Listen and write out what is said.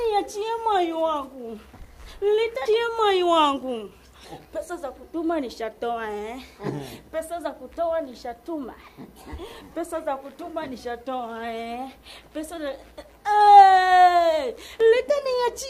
niachie moyo wangu. Lita niachie moyo wangu. Pesa za kutuma nishatoa eh. Pesa za kutoa nishatuma. Pesa za kutuma nishatoa eh. Pesa za Hey, eh! leta niachie